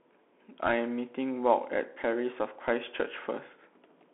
I am meeting Walt at Parish of Christ Church first